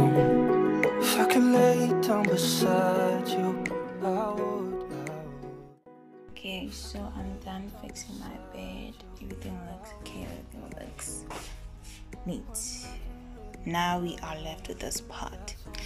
soon. If I could lay down beside you, I would. Okay, so I'm done fixing my bed. Everything looks okay, everything looks neat now we are left with this part